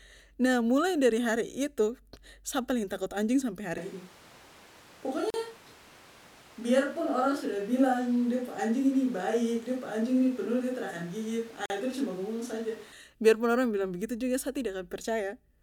mulai dari hari itu sa paling takut anjing sampe hari ini pokoknya biarpun orang sudah bilang de pu anjing ini baik de pu anjing nih penurut de tra akan gigit ah itu de cuma ngongong saja biar dong bilang begitu juga sa tidak akan percaya